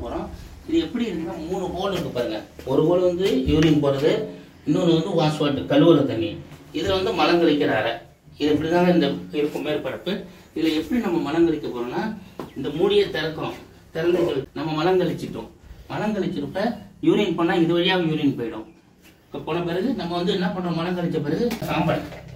போகிறோம் இது எப்படி இருக்குன்னா மூணு ஹோல் இருக்கு பாருங்கள் ஒரு ஹோல் வந்து யூரின் போகிறது இன்னொன்று வந்து வாஷ்வாட்டு கழுவுற தண்ணி இதில் வந்து மலங்கழிக்கிற அறை இது இப்படி இந்த இருக்கும் மேற்பரப்பு இதில் எப்படி நம்ம மலங்கழிக்க போகிறோம்னா இந்த மூடியை திறக்கிறோம் திறந்து நம்ம மலங்கழிச்சிட்டோம் மலங்கழிச்சிருப்ப யூரின் போனால் இது வழியாக யூரின் போயிடும் இப்போ போன பிறகு நம்ம வந்து என்ன பண்ணுறோம் மலங்கழிச்ச பிறகு சாம்பல்